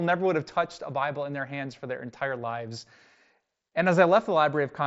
never would have touched a Bible in their hands for their entire lives. And as I left the Library of